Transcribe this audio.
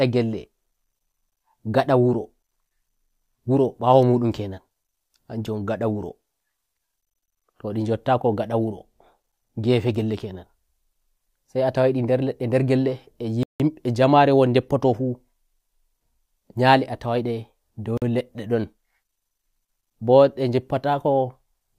gelle ngada wuro mbawo mun kenan hanjum won ngada wuronto ndi jottako ngada wuro ngefe gello ke nansai a tawaidi nder ledde nder gellea jamare ndeppoto fu njale a tawaide nder ledde ndonmbo nde jippatako